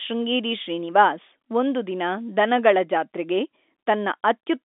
ಶೃಂಗೇರಿ ಶ್ರೀನಿವಾಸ್, ಒಂದು ದಿನ ದನಗಳ ಜಾತ್ರೆಗೆ ತನ್ನ ಅತ್ಯುತ್ತಮ